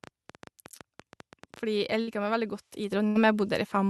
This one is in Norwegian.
Fordi jeg liker meg veldig godt i Trondhjem, jeg har bodd her i fem år